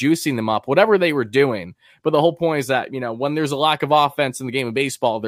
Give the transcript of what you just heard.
juicing them up, whatever they were doing. But the whole point is that, you know, when there's a lack of offense in the game of baseball, they're